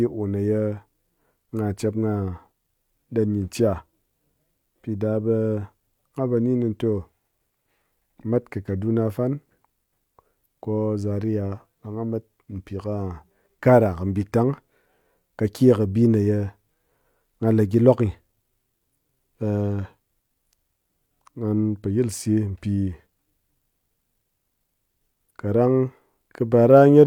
na ya chep gha ɗen nyi cha mpi ɗa ɓe ghan po ni né ntó mat kɨ kaduna fan ko zaria ɓa gha mat mpi ko ka kara mbitáng kákek kɨ bi néye gha le gyi lok ghan po yilse mpi káɗang kɨ bar a nyet